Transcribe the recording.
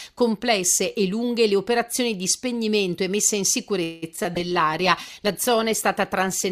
complesse e lunghe le operazioni di spegnimento e messa in sicurezza dell'area. La zona è stata transennata